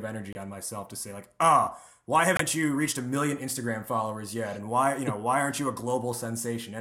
energy on myself to say like ah oh, why haven't you reached a million instagram followers yet and why you know why aren't you a global sensation